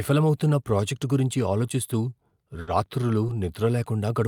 విఫలమౌతున్న project గురించి ఆలోచిస్తూ రాత్రులు నిద్రలేకుండా